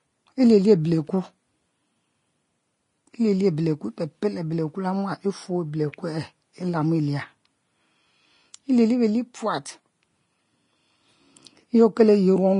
e;lie lie abe le ku e;pepe abeleku le mual efu abeleku e e ;lie e lie belie puat yi okelo ayi ruom